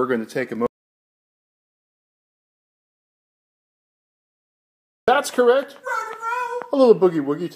going to take a moment That's correct. A little boogie woogie